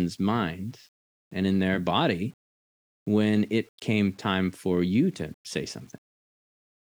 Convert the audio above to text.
mind and in their body when it came time for you to say something?